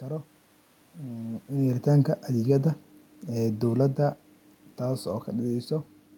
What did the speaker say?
adeegyada dowladda